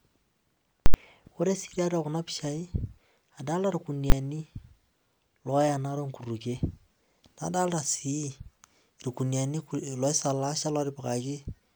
ore si kuna pishai adolta irkuniani oenaa nkutukie adolta irkuniani otipikaki